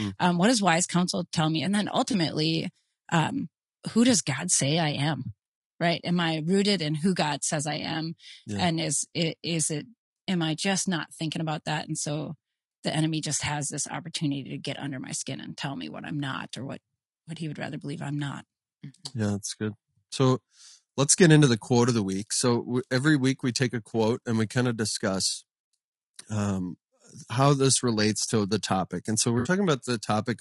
Mm. Um, what does wise counsel tell me? And then ultimately, um, who does God say I am? Right? Am I rooted in who God says I am? Yeah. And is it is it? Am I just not thinking about that? And so the enemy just has this opportunity to get under my skin and tell me what I'm not or what what he would rather believe I'm not. Mm-hmm. Yeah, that's good. So let's get into the quote of the week. So every week we take a quote and we kind of discuss um, how this relates to the topic. And so we're talking about the topic